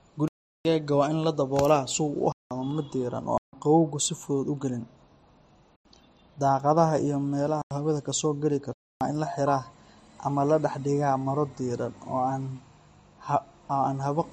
guriga digaagga waa in la daboolaa si uu u ahaado mid diiran oo qabowgu si fudud u gelin. Daaqadaha iyo meelaha hawadu ka soo gali karto waa in la xiraa ama la dhexdhigaa maro diirran oo aan hawo